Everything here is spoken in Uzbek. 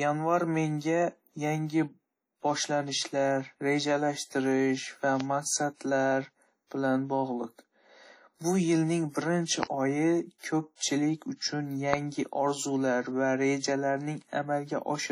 Yanvar menga yangi boshlanishlar, rejalashtirish va maqsadlar bilan bog'liq. Bu yilning birinchi oyi bo'lib, ko'pchilik uchun yangi orzular va rejalarning amalga